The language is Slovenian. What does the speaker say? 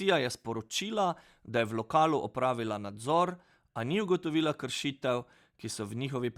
je sporočila, da je v lokalu opravila nadzor, a ni ugotovila kršitev, ki so v njihovi